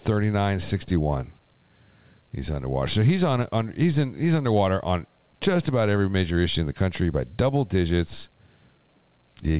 thirty nine sixty one. He's underwater. So he's on, on he's in he's underwater on just about every major issue in the country by double digits. The